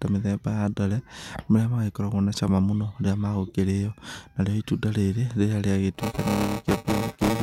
ta mĩthemba ya ndare marĩa magĩkoragwo na cama mũno rĩrĩ magũkĩrĩo. Narĩo itunda rĩrĩ rĩrĩa rĩatuĩka nĩ rĩgũkĩambia gũkĩruha,